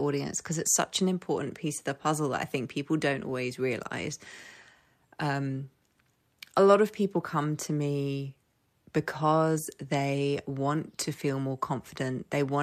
audience because it's such an important piece of the puzzle that I think people don't always realize. Um, a lot of people come to me because they want to feel more confident, they want